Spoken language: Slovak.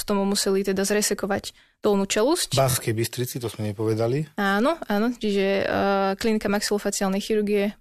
museli teda zresekovať dolnú čelusť. Banskej Bystrici, to sme nepovedali. Áno, áno, čiže uh, klinika maxilofaciálnej chirurgie